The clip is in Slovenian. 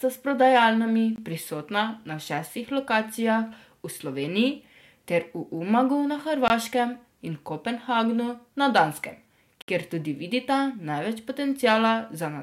s prodajalnami prisotna na šestih lokacijah v Sloveniji ter v Umagu na Hrvaškem in Kopenhagnu na Danskem, kjer tudi vidita največ potenciala za